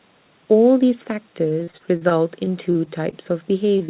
all these factors result in two types of behaviour